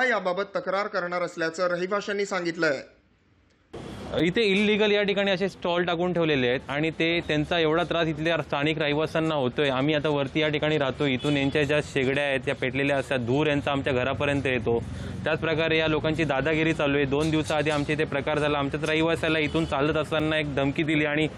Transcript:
याबाबत तक्रार करणार असल्याचं रहिवाशांनी सांगितलं आहे इथे इलिगल या ठिकाणी असे स्टॉल टाकून ठेवलेले आहेत आणि ते त्यांचा एवढा त्रास इथल्या स्थानिक रहिवाशांना होतो आहे आम्ही आता वरती या ठिकाणी राहतो इथून यांच्या ज्या शेगड्या आहेत त्या पेटलेल्या असतात धूर यांचा आमच्या घरापर्यंत येतो त्याचप्रकारे या लोकांची दादागिरी चालू आहे दोन दिवसाआधी आमच्या इथे प्रकार झाला आमच्याच रहिवाशाला इथून चालत असताना एक धमकी दिली आणि